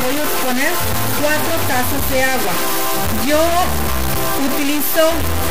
voy a poner 4 tazas de agua. Yo utilizo